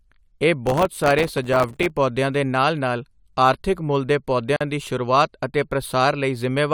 ਇਹ ਬਹੁਤ ਸਾਰੇ ਸਜਾਵਟੀ ਪੌਦਿਆਂ ਦੇ ਨਾਲ ਨਾਲ ਆਰਥਿਕ ਮੁੱਲ ਦੇ ਪੌਦਿਆਂ ਦੀ ਸ਼ੁਰੂਆਤ ਅਤੇ ਪ੍ਰਸਾਰ ਲਈ ਜ਼ਿੰਮੇਵਾਰ